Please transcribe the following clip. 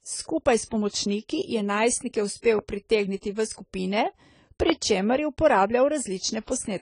Skupaj s pomočniki je najstnike uspel pritegniti v skupine, pri čemer je uporabljal različne posnetke.